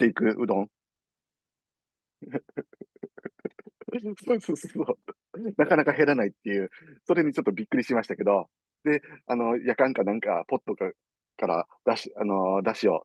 ていくうどん。そうそうそうそう。なかなか減らないっていう、それにちょっとびっくりしましたけど、で、あの、やかんかなんか、ポットか、から出し、あの、出汁を、